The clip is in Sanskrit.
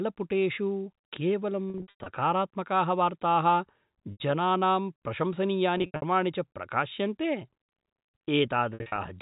जालपुटेषु केवलं सकारात्मकाः वार्ताः, जनानां प्रशंसनीयानि कर्माणि च प्रकाश्यन्ते? एतादृशाः